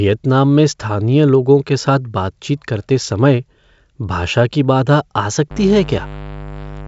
Vietnam में स्थानीय लोगों के साथ बातचीत करते समय भाषा की बाधा आ सकती है क्या?